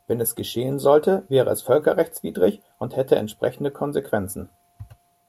Wenn es geschehen sollte, wäre es völkerrechtswidrig und hätte entsprechende Konsequenzen.